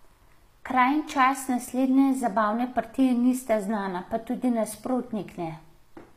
Kraj in čas naslednje zabavne partije nista znana, pa tudi nasprotnik ne.